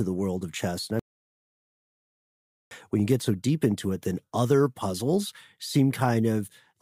the world of chess, and I'm when you get so deep into it, then other puzzles seem kind of